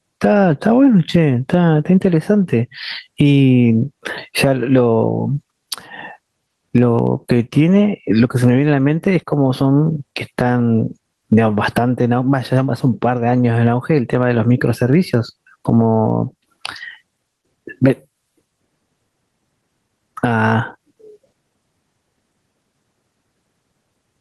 está, está bueno, che, está, está interesante. Y ya lo, Lo que tiene, lo que se me viene a la mente es como son, que están, digamos, bastante en auge, ya hace un par de años en auge el tema de los microservicios, como, ve- ah,